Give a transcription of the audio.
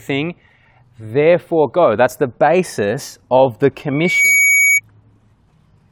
Therefore, go. That's the basis of the commission.